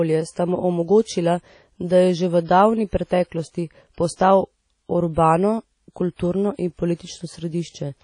sta mu omogočila, da je že v davni preteklosti postal urbano, kulturno in politično središče.